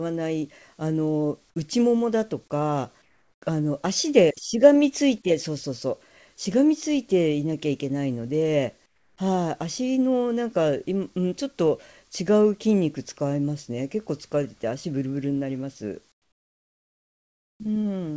わない、あの、内ももだとか、あの、足でしがみついて、そうそうそう、しがみついていなきゃいけないので、はい、足のなんか、いうん、ちょっと違う筋肉使いますね。結構疲れてて足ブルブルになります。うん、